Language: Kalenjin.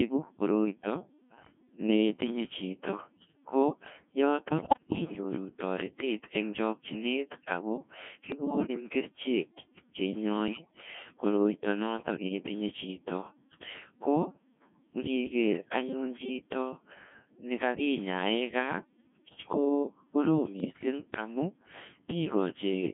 koroito netinye chito ko yoto inyoru toretet eng chokchinet ako kikonin kerchek cheinyoi koroito noto ketinye chito ko ngiker anyun chito nekakinyae gaa ko korom mising amu biko